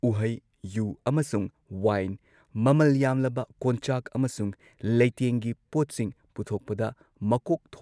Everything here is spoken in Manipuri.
ꯎꯍꯩ, ꯌꯨ ꯑꯃꯁꯨꯡ ꯋꯥꯏꯟ, ꯃꯃꯜ ꯌꯥꯝꯂꯕ ꯀꯣꯟꯆꯥꯛ ꯑꯃꯁꯨꯡ ꯂꯩꯇꯦꯡꯒꯤ ꯄꯣꯠꯁꯤꯡ ꯄꯨꯊꯣꯛꯄꯗ ꯃꯀꯣꯛ